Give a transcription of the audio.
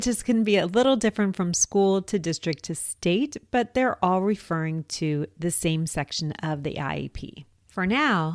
just can be a little different from school to district to state, but they're all referring to the same section of the IEP. For now,